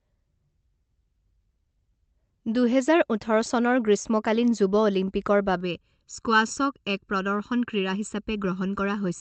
দুহেজাৰ ওঠৰ চনৰ গ্ৰীষ্মকালীন যুৱ অলিম্পিকৰ বাবে স্কোৱাশ্বক এক প্ৰদৰ্শন ক্ৰীড়া হিচাপে গ্ৰহণ কৰা হৈছিল।